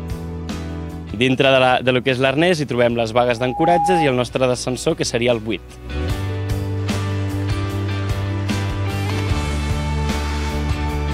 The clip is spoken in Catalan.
Dintre de, la, de lo que és l'arnès hi trobem les vagues d'ancoratges i el nostre descensor, que seria el 8.